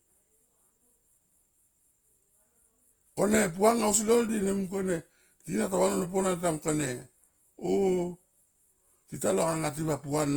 Kone puanga ausi lol di mung kone tina ta vano mo puana ta mung kone o tita long anga ti va puana